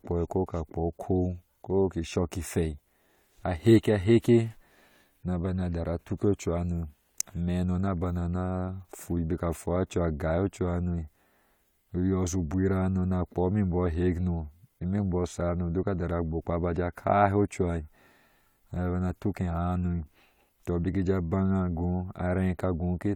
ga akpo ukow kogi ishokifew na heke na sana tara tuke cuha no ameh hano na bana na na fua ocuha a gaa ocuuhano uyɔɔ shu gwira hano na akpo me bɔɔ sha hekno ni mebɔɔ sha. sharno dok a tara a gbokna de akahe cuha na. bana tuk assh no bɔɔ bne aje abaan agoo arela